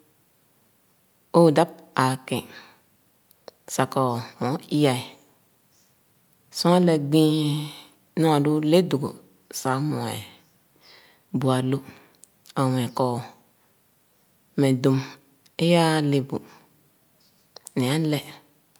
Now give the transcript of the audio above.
ōō dāb āā kēn sah meh ō i-a’e. Sor alɛ gbi ledogo sah mue bu ālo, a’mue kɔ meh dum ē a le bu neh alē